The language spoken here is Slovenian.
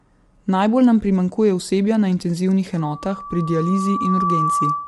Najbolj nam primanjkuje osebja na intenzivnih enotah, pri dializi in urgenci.